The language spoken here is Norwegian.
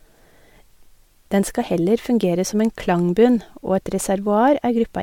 Den skal heller fungere som en klangbunn, og et reservoar, er gruppa